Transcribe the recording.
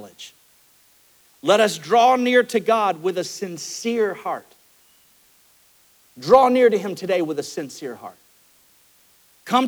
knowledge. Let us draw near to God with a sincere heart. Draw near to him today with a sincere heart. Come